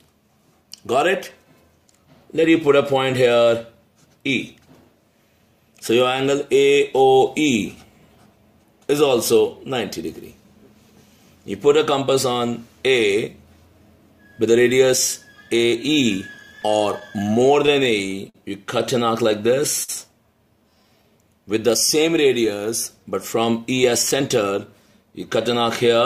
Got it? Let you put a point here, E. So your angle AOE is also 90 degree. You put a compass on A with the radius AE or more than A, you cut an arc like this with the same radius, but from E as center, you cut an arc here